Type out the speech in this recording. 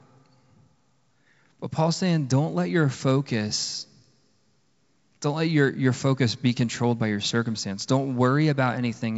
but Paul's saying, don't let your focus. Don't let your, your focus be controlled by your circumstance. Don't worry about anything,